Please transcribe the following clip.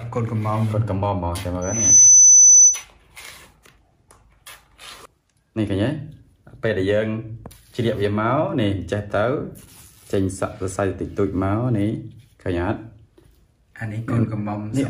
កូនកំងកូនកំងហ្មងចាំមើលនេះនេះឃើញទេពេលដែលយើងជ្រាបវាមកនេះចេះទៅចេញសាក់សរសៃតិចតួចមកនេះឃើញអត់អានេះកូនកំមនេះ